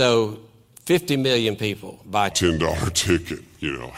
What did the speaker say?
so 50 million people buy a $10 ticket, you know,